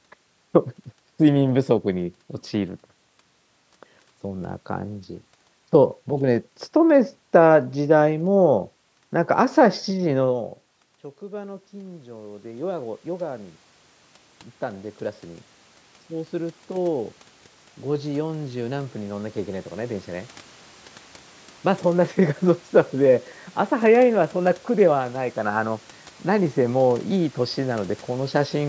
睡眠不足に陥る。そんな感じ。そう、僕ね、勤めた時代も、なんか朝7時の職場の近所でヨガを、ヨガに行ったんで、クラスに。そうすると、5時40何分に乗んなきゃいけないとかね、電車ね。まあそんな生活をしてたので、朝早いのはそんな苦ではないかな。あの、何せもういい年なので、この写真